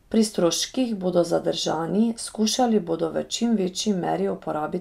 Pri stroških bodo zadržani, skušali bodo v čim večji meri uporabiti